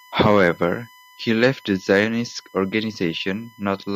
However, he left the Zionist Organization not long